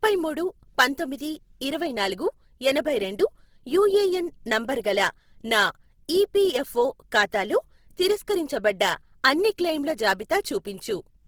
మూడు పంతొమ్మిది ఇరవై నాలుగు ఎనభై రెండు యుఏఎన్ నంబరు గల నా ఈపీఎఫ్ఓ ఖాతాలో తిరస్కరించబడ్డ అన్ని క్లెయిముల జాబితా చూపించు